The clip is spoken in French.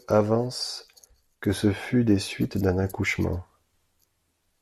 avancent que ce fut des suites d'un accouchement.